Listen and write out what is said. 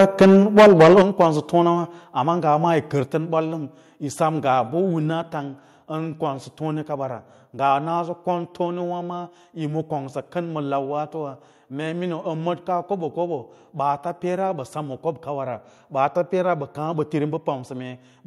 kən boi boi ar konsa tonawa, amma yi kar tan boi ddəm yi sem nga u wina tang an konsa tone kaɓara nga naso kontonewa kuma yoma kongas kangas lawwatowa mee minium an madkaa kobo kobo baata peera ba kaâ ba tiri ba pamsa mee